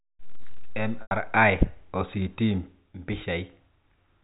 MRI o CT mpishai.